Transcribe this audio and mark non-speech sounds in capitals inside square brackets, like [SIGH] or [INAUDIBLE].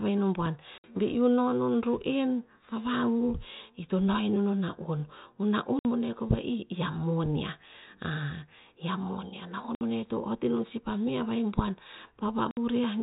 inoboan. Bi iu non ru'en pa vahuv, ito no inon o na'on, ona'on boneh kova'ih, ia moniah. [HESITATION] ia moniah. Na'on boneh to ot inon sih pa me hava iboan, pa vavuriah,